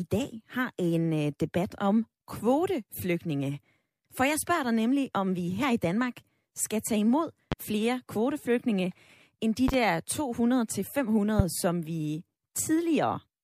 dag har en øh, debat om kvoteflygtninge. For jeg spørger dig nemlig, om vi her i Danmark skal tage imod flere kvoteflygtninge end de der 200-500, som vi tidligere